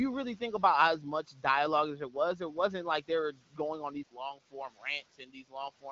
you really think about as much dialogue as there was, it wasn't like they were going on these long form rants and these long form